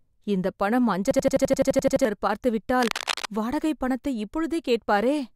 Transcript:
இந்தப் பணம் அஞ்சலை உரிமையாளர் பார்த்து விட்டால், வாடகை பணத்தை இப்பொழுதே கேட்பாரே..